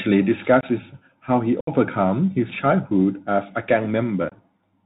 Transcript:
discusses how he overcame his childhood as a gang member.